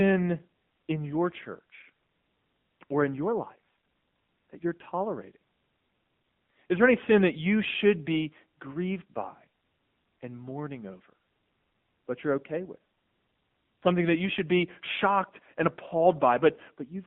sin in your church or in your life that you're tolerating? Is there any sin that you should be grieved by and mourning over, but you're okay with? Something that you should be shocked and appalled by, but, but you've